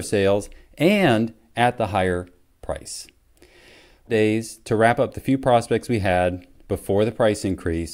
of sales and at the higher price. days to wrap up the few prospects we had before the price increase